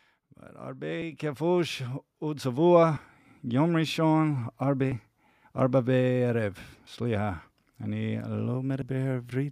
But arbe kefush utzavua yom rishon arbe arba be'erev sliha. אני לא מדבר עברית